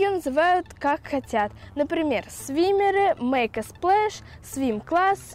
называют как хотят. Например, свимеры, make a splash, swim class